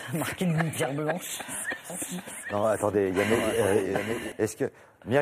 marqué une pierre blanche. Non, attendez, il euh, euh, Est-ce que.